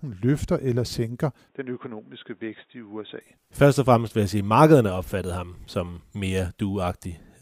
løfter eller sænker den økonomiske vækst i USA? Først og fremmest vil jeg sige, at markederne opfattede ham som mere duagtig.